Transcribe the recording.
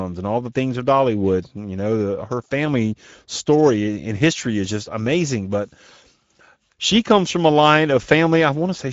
runs and all the things of Dollywood. you know, the, her family story and history is just amazing. But she comes from a line of family. I want to say